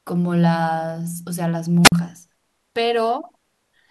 como las, o sea, las monjas. Pero,